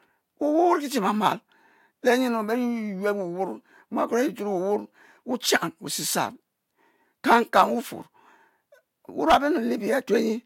wowoor wu'riki chi mamal le nyenu? be yuyuel wuwoor mua kuen achuchu le wuwoor wuchan wusisan kankang wufuor wu'ruabo nnu le libie atuenyi